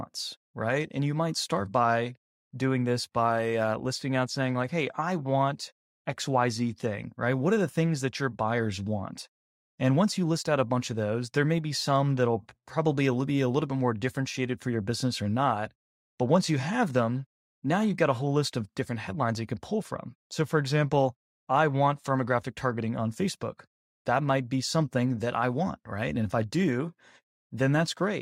wants right? And you might start by doing this by uh, listing out saying, like, hey, I want XYZ thing, right? What are the things that your buyers want? And once you list out a bunch of those, there may be some that'll probably be a little bit more differentiated for your business or not. But once you have them, now you've got a whole list of different headlines you can pull from. So, for example, I want firmographic targeting on Facebook. That might be something that I want, right? And if I do, then that's great.